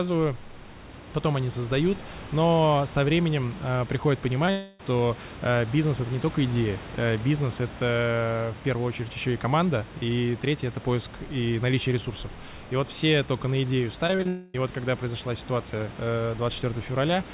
рассказываю, Потом они создают, но со временем э, приходит понимание, что э, бизнес это не только идея, э, бизнес это э, в первую очередь еще и команда, и третье это поиск и наличие ресурсов. И вот все только на идею ставили, вот когда произошла ситуация э, 24 февраля,